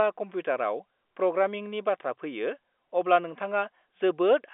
कम्प्युटारआव प्रग्रामिंनि बाथ्रा फैयो, अब्ला नोंथाङा जोबोद